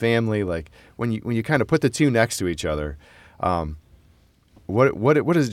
family, like when you when you kind of put the two next to each other, um, what what what does it